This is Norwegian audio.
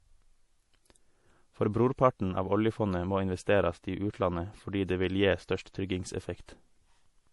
For brorparten av oljefondet må investerast i utlandet fordi det vil gje størst tryggingseffekt.